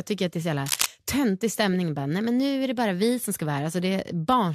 tycker att det är så jävla töntig stämning. Bara, Nej, men nu är det bara vi som ska vara här. Alltså, det är barnsligt